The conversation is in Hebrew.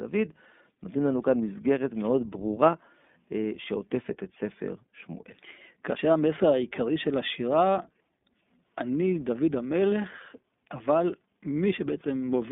דוד, נותנים לנו כאן מסגרת מאוד ברורה אה, שעוטפת את ספר שמואל. כאשר המסר העיקרי של השירה, אני, דוד המלך, אבל מי שבעצם מוביל